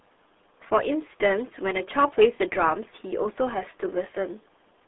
for instance when a child plays the drums he also has to listen